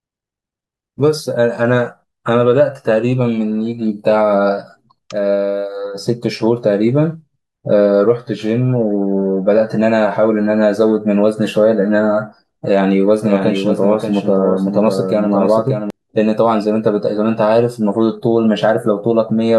بص انا انا أنا بدات تقريبا من يجي بتاع آه ست شهور تقريبا آه، رحت جيم وبدأت إن أنا أحاول إن أنا أزود من وزني شوية لأن أنا يعني وزني ما كانش متواصل مت- متناسق يعني مع بعضه لأن طبعا زي ما أنت بت... زي ما أنت عارف المفروض الطول مش عارف لو طولك